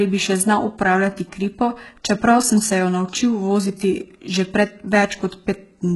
bi še znal upravljati kripo, čeprav sem se jo naučil voziti že pred več kot